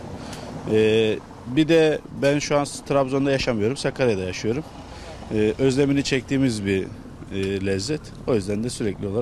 Ee, bir de ben şu an Trabzon'da yaşamıyorum, Sakarya'da yaşıyorum. Özlemini çektiğimiz bir e, lezzet. O yüzden de sürekli olarak